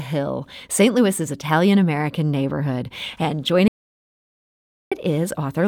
Hill, St. Louis's Italian American neighborhood. And joining it is author